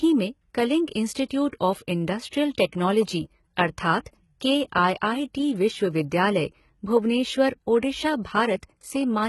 ही में Kalinga institute of industrial technology अर्थात के आई आई टी विश्वविद्यालय, भुवनेश्वर, ओडिशा, भारत से